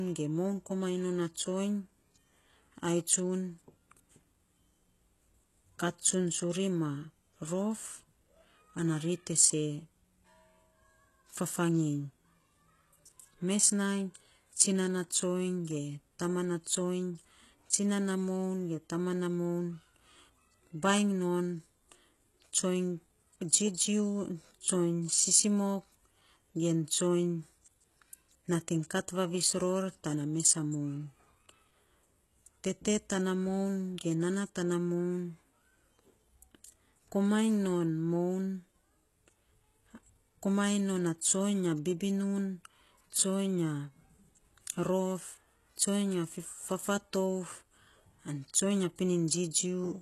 ge, moun komainy non na tsoiny, ain tsun kat tsun tsuri ma rof ana ri te see fafaging. Mes nainy tsinan na tsoiny ge taman na tsoiny, tsinan na moun ge taman na moun bainy non tsoiny, jijiu, tsoiny sisimok, gen tsoiny nating kat vavis ror tana mes a moun tete tana moun ge nanaa tana moun komainy non moun komainy non na tsoiny a bibinun tsoiny a rof, tsoiny a fafatouf an tsoiny a pining jiu,